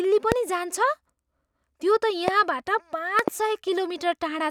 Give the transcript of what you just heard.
दिल्ली पनि जान्छ? त्यो त यहाँबाट पाँच सय किलोमिटर टाढा